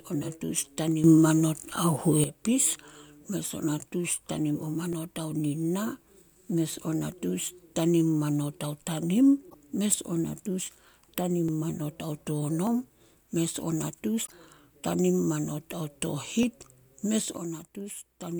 o natus tanim manat ao huepis, mes o natus tanim o manat ao nina, mes o natus tanim manot ao tanim, mes o natus tanim manot ao tonom, mes o natus tanim manot ao tohit, mes o natus tanim